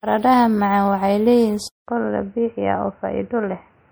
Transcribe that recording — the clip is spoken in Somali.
Baradhada macaan waxay leeyihiin sokor dabiici ah oo faa'iido leh.